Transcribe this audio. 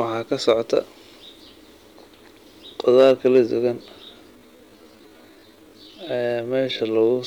waxa kasocdo qudhaar kaladuduwan aya mesha